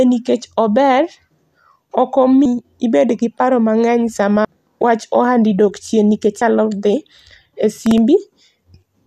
nikech ober ok omiyi ibed gi paro mang'eny sa ma wach ohandi dok chien nikech inya dhi e simbi